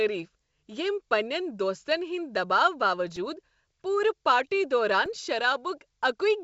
تعریف ییٚمۍ پنٛنین دوستن ہنٛدِ دباوٕ باوجود پوٗرٕ پارٹی دوران شرابک اکوے